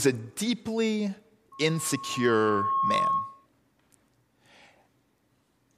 a deeply insecure man.